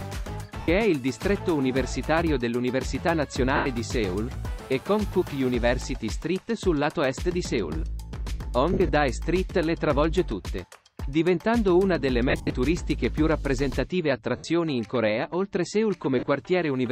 che è il distretto universitario dell'Università Nazionale di Seoul, e Konkuk University Street sul lato est di Seoul. Hong Dae Street le travolge tutte diventando una delle mete turistiche più rappresentative attrazioni in Corea oltre Seoul come quartiere